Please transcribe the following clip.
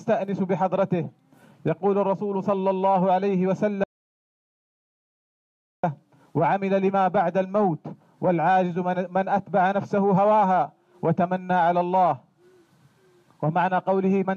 وتستأنس بحضرته يقول الرسول صلى الله عليه وسلم وعمل لما بعد الموت والعاجز من, من أتبع نفسه هواها وتمنى على الله ومعنى قوله من